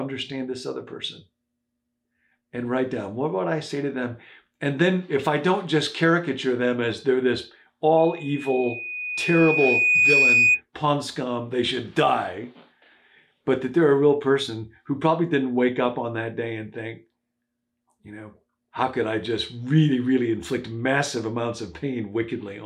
understand this other person and write down what would I say to them? And then if I don't just caricature them as they're this all evil, terrible villain, pawn scum, they should die, but that they're a real person who probably didn't wake up on that day and think, you know, how could I just really, really inflict massive amounts of pain wickedly